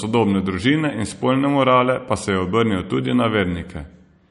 sodobne družine in spolne morale pa se je obrnil tudi na vernike.